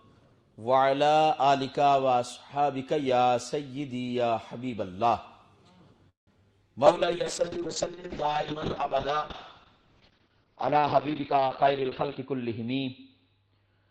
وعلا آلکہ و اصحابکہ یا سیدی یا حبیب اللہ مولا صلی وسلم دائمن ابدا علی حبیبی کا خیر الخلق کلہمی